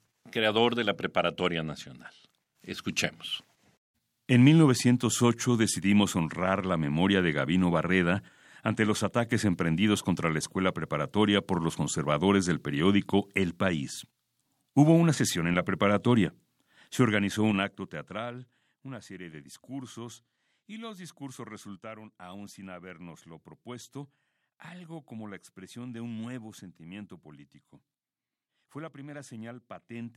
creador de la Preparatoria Nacional. Escuchemos. En 1908 decidimos honrar la memoria de Gabino Barreda ante los ataques emprendidos contra la escuela preparatoria por los conservadores del periódico El País. Hubo una sesión en la preparatoria. Se organizó un acto teatral, una serie de discursos, y los discursos resultaron, aun sin habernoslo propuesto, algo como la expresión de un nuevo sentimiento político. Fue la primera señal patente